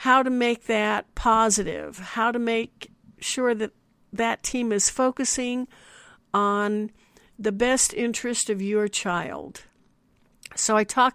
how to make that positive, how to make sure that that team is focusing on the best interest of your child. So I talk